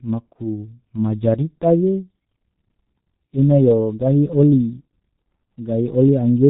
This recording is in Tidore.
maku majarita ge ena yo gahi oli, gahi oli anggena